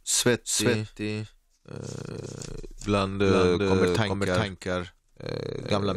svettig, ibland kommer tankar Eh,